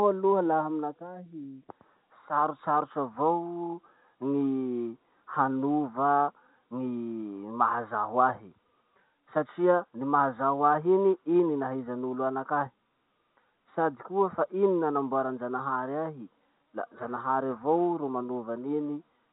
aloha laha aminakahy, sarosarotsy avao ny hanova gny maha zaho ahy satria gny maha zaho ahy iny, iny ny ahaizan'olo anakahy. Sady koa fa iny nanamboaran-janahary ahy, la njanahary avao ro manova an'iny